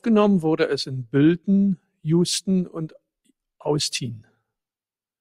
Aufgenommen wurde es in Bülten, Houston und Austin.